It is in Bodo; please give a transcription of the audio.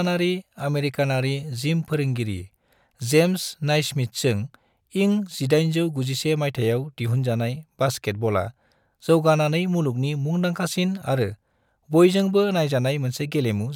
केनाडानारि-आमेरिकानारि जिम फोरोंगिरि जेम्स नाइस्मिथजों इं 1891 माइथायाव दिहुनजानाय बास्केटब'ला जौगानानै मुलुगनि मुंदांखासिन आरो बयजोंबो नायजानाय मोनसे गेलेमु